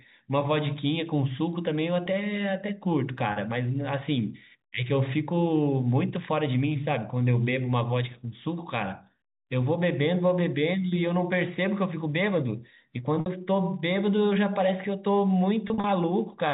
uma vodquinha com suco também eu até, até curto, cara. Mas assim, é que eu fico muito fora de mim, sabe? Quando eu bebo uma vodka com suco, cara, eu vou bebendo, vou bebendo e eu não percebo que eu fico bêbado. E quando eu tô bêbado, eu já parece que eu tô muito maluco, cara.